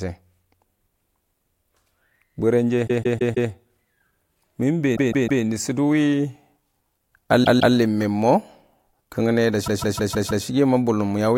kɛ, bwərɛn shɛ, mɪ been shɪdɔ a lɪmmɛ mɔ kɪngnɛ dashi ma bʊnʊm a wɪ